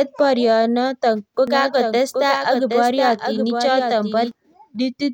poryoo notok kokatestai ak kiporyotinik chotok poo ditit